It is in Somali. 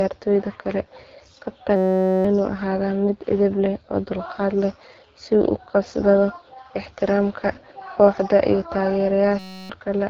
ciyartoyda kale tartanka qadaa miid edheb leh si u ukasbadho ixtiramka koxda iyo tagerayasha